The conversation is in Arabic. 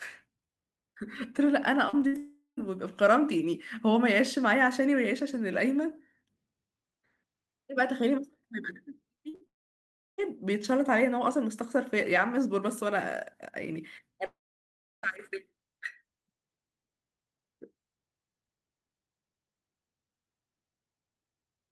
قلت له لا انا امضي ويبقى بكرامتي يعني هو ما يعيش معايا عشاني ويعيش عشان القايمه بقى تخيلي مثلا يبقى أنا في- بيتشلط عليا ان هو اصلا مستخسر في يا عم اصبر بس وانا يعني انا عارفه